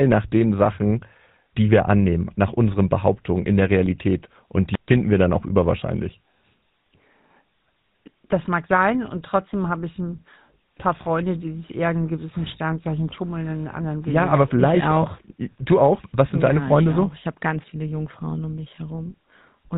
nach den Sachen, die wir annehmen, nach unseren Behauptungen in der Realität. Und die finden wir dann auch überwahrscheinlich das mag sein und trotzdem habe ich ein paar Freunde, die sich eher in gewissen Sternzeichen tummeln und in anderen weniger. Ja, aber vielleicht ich auch. Du auch? Was sind ja, deine Freunde ich so? Ich habe ganz viele Jungfrauen um mich herum. Und